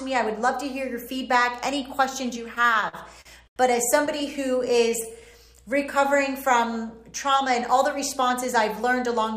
me i would love to hear your feedback any questions you have but as somebody who is recovering from trauma and all the responses i've learned along